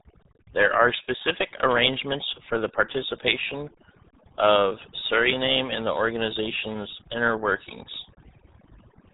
There are specific arrangements for the participation of Suriname in the organisation's inner workings.